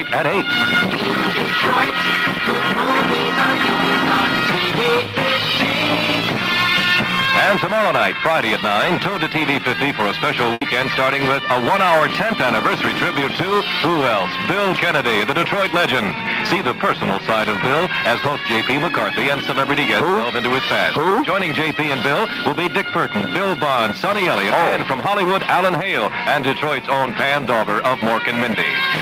at 8. Detroit, and tomorrow night, Friday at 9, tune to TV 50 for a special weekend starting with a one-hour 10th anniversary tribute to, who else? Bill Kennedy, the Detroit legend. See the personal side of Bill as host J.P. McCarthy and celebrity guests delve into his past. Who? Joining J.P. and Bill will be Dick Purtan, Bill Bond, Sonny Elliott, oh. and from Hollywood, Alan Hale, and Detroit's own Pam Dawber of Mork and Mindy.